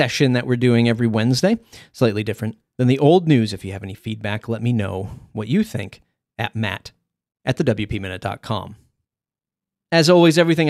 session that we're doing every Wednesday. Slightly different than the old news. If you have any feedback, let me know what you think at matt at thewpminute.com. As always, everything